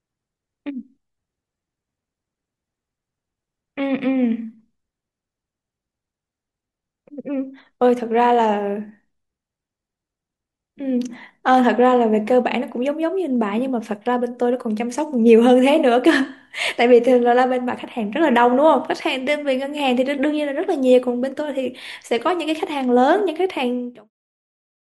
ừ ừ ừ ừ ừ. ôi thật ra là Ừ. Ờ, thật ra là về cơ bản nó cũng giống giống như bên bà nhưng mà thật ra bên tôi nó còn chăm sóc nhiều hơn thế nữa cơ tại vì thường là, là bên bà khách hàng rất là đông đúng không khách hàng đến về ngân hàng thì đương đương nhiên là rất là nhiều còn bên tôi thì sẽ có những cái khách hàng lớn những khách hàng trọng yếu thiết yếu